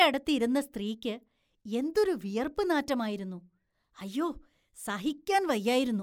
എന്റെയടുത്ത് ഇരുന്ന സ്ത്രീക്ക് എന്തൊരു വിയര്‍പ്പ് നാറ്റമായിരുന്നു, അയ്യോ സഹിക്കാന്‍ വയ്യായിരുന്നു.